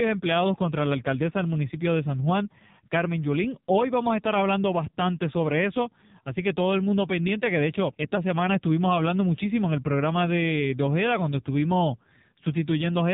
empleados contra la alcaldesa del municipio de San Juan. Carmen Yulín. Hoy vamos a estar hablando bastante sobre eso, así que todo el mundo pendiente, que de hecho esta semana estuvimos hablando muchísimo en el programa de, Ojeda, cuando estuvimos sustituyendo Ojeda,